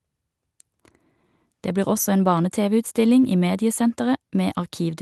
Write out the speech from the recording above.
Det blir også en Barne-TV-utstilling i Mediesenteret med arkivdykk.